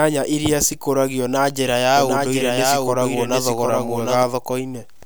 Nyanya iria cikũragio na njĩra ya ũndũire nĩ cigũragwo na thogora mwega thoko-inĩ.